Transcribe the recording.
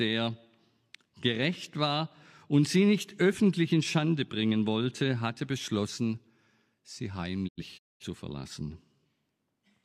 der gerecht war und sie nicht öffentlich in Schande bringen wollte, hatte beschlossen, sie heimlich zu verlassen.